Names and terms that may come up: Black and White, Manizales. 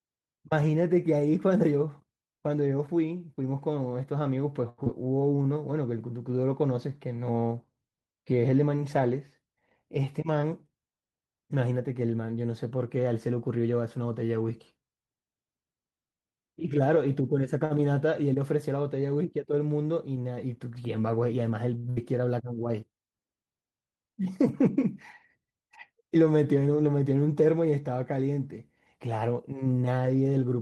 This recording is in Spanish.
Imagínate que ahí cuando yo, cuando yo fui, fuimos con estos amigos, pues hu- hubo uno, bueno, que el- tú tú lo conoces, que no, que es el de Manizales. Este man, imagínate que el man, yo no sé por qué, a él se le ocurrió llevarse una botella de whisky. Y claro, y tú con esa caminata, y él le ofreció la botella de whisky a todo el mundo, y, na- y tú, ¿quién va, güey? Y además el whisky era Black and White. Y lo metió en un, lo metió en un termo y estaba caliente. Claro, nadie del grupo